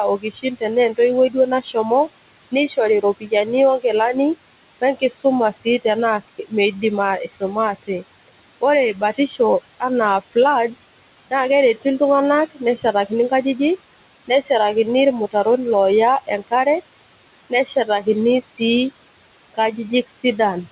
okishin, tenaa entoiwuoi duoo nashomo nishori ropiyiani onkilani wenkisuma sii tenaa midim aisumaa atee .Wore batisho anaa floods nakereti iltunganak neshetakini nkajijik neshetakini ilmutaron ooya Enkare neshetakini sii nkajijik sidan